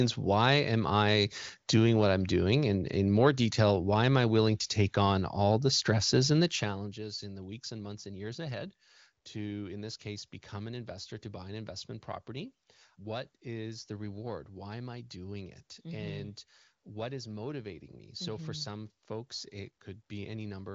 why am I doing what I'm doing? And in more detail, why am I willing to take on all the stresses and the challenges in the weeks and months and years ahead to, in this case, become an investor to buy an investment property? What is the reward? Why am I doing it? Mm-hmm. And what is motivating me? So mm-hmm. for some folks, it could be any number